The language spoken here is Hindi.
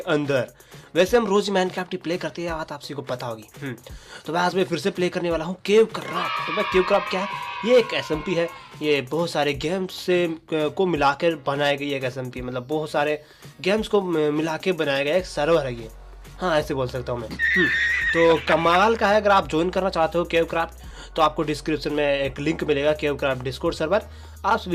अंदर वैसे हम रोज माइनक्राफ्ट प्ले करते हैं बात आपसी को पता होगी हम्म, तो मैं आज मैं फिर से प्ले करने वाला हूँ केव क्राफ्ट तो मैं केव क्राफ्ट क्या है ये एक एस है ये बहुत सारे गेम्स से को मिला कर बनाई गई एक एस मतलब बहुत सारे गेम्स को मिला के बनाया गया एक सर्वर है ये हाँ ऐसे बोल सकता हूँ मैं हम्म, तो कमाल का है अगर आप ज्वाइन करना चाहते हो केव क्राफ्ट तो आपको डिस्क्रिप्शन में एक लिंक मिलेगा कि आप डिस्कोर्ट सर्वर आप सभी